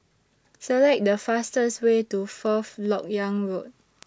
Select The fastest Way to Fourth Lok Yang Road